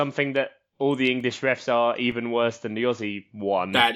something that all the English refs are even worse than the Aussie one? That